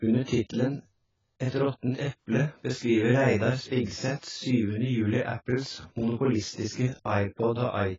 Under tittelen "Et råttent eple" beskriver Reidar Spigseth 7. juli Apples monopolistiske iPod- og